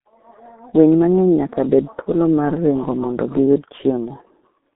Winy mang'eny nyaka bed thuolo mar ringo mondo giyud chiemo.